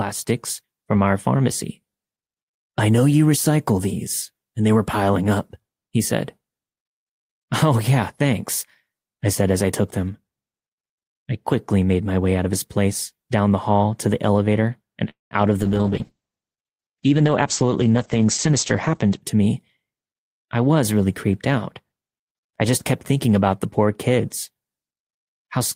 plastics from our pharmacy. I know you recycle these, and they were piling up, he said. Oh, yeah, thanks, I said as I took them. I quickly made my way out of his place, down the hall to the elevator, and out of the building. Even though absolutely nothing sinister happened to me, I was really creeped out. I just kept thinking about the poor kids. How